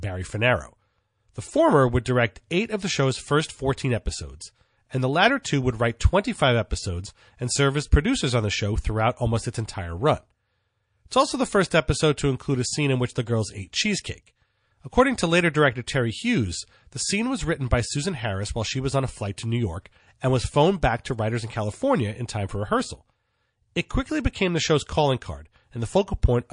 Barry Fanaro. The former would direct eight of the show's first 14 episodes, and the latter two would write 25 episodes and serve as producers on the show throughout almost its entire run. It's also the first episode to include a scene in which the girls ate cheesecake. According to later director Terry Hughes, the scene was written by Susan Harris while she was on a flight to New York and was phoned back to writers in California in time for rehearsal. It quickly became the show's calling card, and the focal point